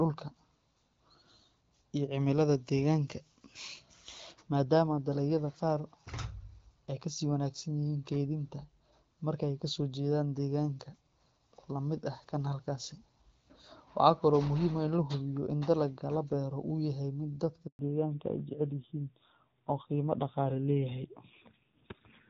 dhulka iyo cimilada deegaanka, maadaama dalagyada qaar ay ka sii wanaagsan yihiin kaydinta marka ay kasoo jeedaan deegaan la mid ah kan halkaasi. Waxaa kale oo muhiim ah in la hubiyo in dalagga la beero uu yahay mid dadka deegaanka ay jecel yihiin oo qiimo dhaqaale leeyahay.